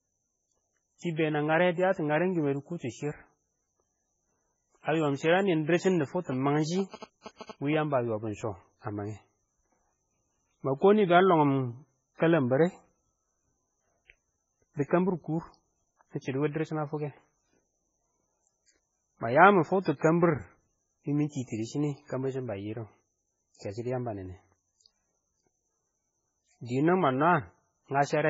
Kɪ bən a ngare dɪ yatɔ ngaren kɪmɛ dɪ kuutu shɪrr, a yoom shɪrr a nɪɪn dɪrr shɪn dɪ fʊktʊ məngshɪ wɪ yəmbə yɔkɪn shɔɔ, a məngyɛ, ɪng mə nɪ bɛn ə longɪm kəlambare, dɪ kɛmbɪr kʊrr, ɪng shɪdɔ kəmbɪrsɪn bə yɪdɔɔ, ɪng kɛ sɪdɪ ɪng yəmbə ə nɛnɛ dɪnɛng mə nwə ɪng nyəshɛrɛ,